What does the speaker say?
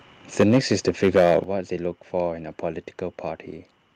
the next is to figure out what they looked for in A political party